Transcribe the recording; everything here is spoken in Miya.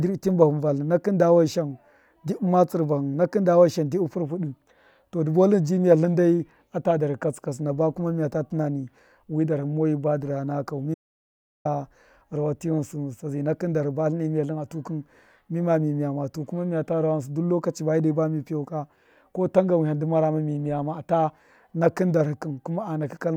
Dṫrbitin bahṫn vatlṫ nakṫn da washashan dṫbṫ matsṫr bahṫn nakṫn da washashan dṫbṫ furfudu to dṫ buwatlṫn dṫ ji miya tlṫn dai ata darhṫ katsṫ katsṫna ba kuma miya ta tṫnani wi darhṫ moyi budṫ ra nakau mima ta rawa ghṫnsṫ ta zai nakṫn darhṫ ba tlṫne miyatlṫn mima mi miya ma tu kuma miya ta rawa ghṫnsṫ duk lokachi ba mide bame piyeka ko tan gan wihan dṫ marame mi miyame ata nakṫn darhṫ kṫn kuma anaka